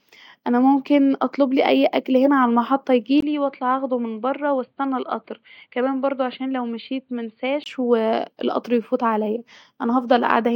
انا ممكن اطلبلي اي اكل هنا علي المحطة يجيلي واطلع اخده من برا واستني القطر كمان بردو عشان لو مشيت منساش والقطر يفوت عليا انا هفضل قاعده